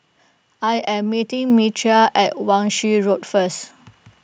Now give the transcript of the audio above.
I am meeting Myrta at Wan Shih Road first